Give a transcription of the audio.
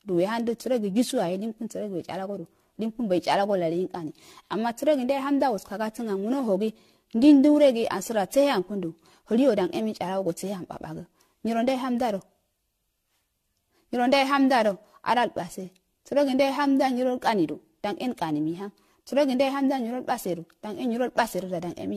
do we handu du we lenku yahe boitchalago da lankani ama sərogi ndawa hamda waskagasando a nguno hogi ndei nduregi ansoda sehe ankundo ingo mei hohalaogo go sehaya babaga nyiru n dawe handada nyiro ndwehamdado a dail babe sarogi ndowe handa nyiroinkamido dan nyoinkari da meihm ga agi ndowe hauda nyiro ibasedu denda a